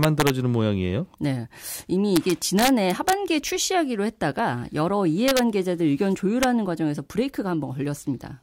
만들어지는 모양이에요? 네. 이미 이게 지난해 하반기에 출시하기로 했다가 여러 이해관계자들 의견 조율하는 과정에서 브레이크가 한번 걸렸습니다.